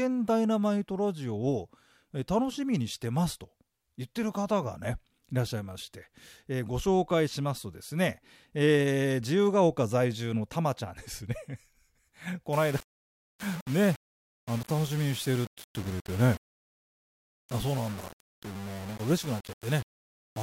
建ダイナマイトラジオ」を楽しみにしてますと言ってる方がねいらっしゃいまして、えー、ご紹介しますとですね、えー、自由が丘在住のたまちゃんですね この間ねあの楽しみにしてるって言ってくれてねあそうなんだっ言ってもうなんか嬉しくなっちゃってねあ